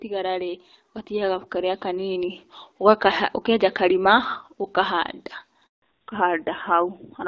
ĩgũtigara rĩ, ũgatigĩrĩra kĩrĩa kanini ũkenja karima ũkahanda, ũkahanda hau